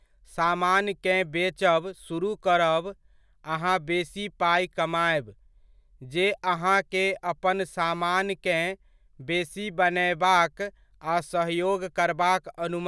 समानकेँ बेचब सुरुह करब, अहाँ बेसी पाइ कमायब, जे अहाँकेँ अपन समानकेँ बेसी बनयबाक आ सहयोग करबाक